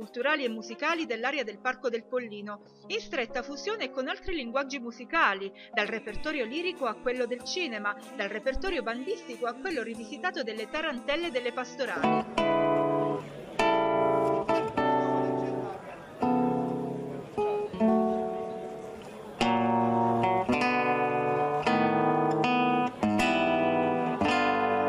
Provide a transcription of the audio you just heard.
culturali e musicali dell'area del Parco del Pollino, in stretta fusione con altri linguaggi musicali, dal repertorio lirico a quello del cinema, dal repertorio bandistico a quello rivisitato delle tarantelle delle pastorali.